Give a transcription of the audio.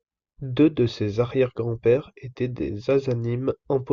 Deux de ses arrière-grands-pères étaient des hazzanim en